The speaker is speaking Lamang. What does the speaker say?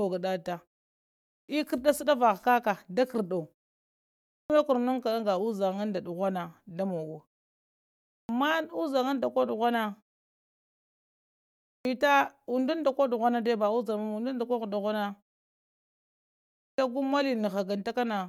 magadata ekardda saddal va da kardadata nuwe kuranaka anga uzango da duhuna da maga ama uzangada koh duhuna da moggowo ama uzanga da koh duhuna vita undanda koh duhana dai ba wai duhuna ba unɗa duhuna gu malani ghaganta kana.